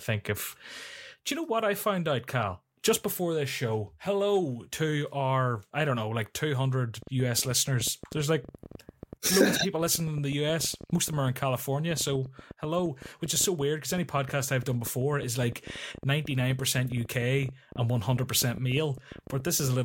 think if do you know what I found out, Cal? Just before this show, hello to our I don't know like 200 US listeners. There's like loads of people listening in the US. Most of them are in California. So hello, which is so weird because any podcast I've done before is like 99% UK and 100% male. But this is a little